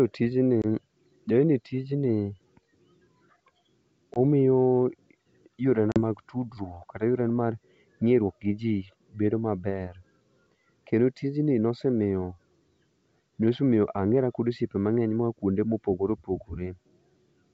tijni ing'e tijni omiyo yorena mag tudruok kata mag ng'eruok giji bedo maber. Kendo tijni nosemiyo, nosemiyo ang'era kod osiepe mang'eny moa kuonde mopogore opogore.